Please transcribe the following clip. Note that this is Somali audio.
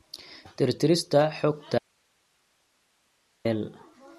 Tirtirista xogta daryeel.